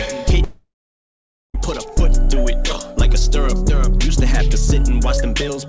Hit and put a foot through it. Like a stirrup, stirrup. Used to have to sit and watch them bills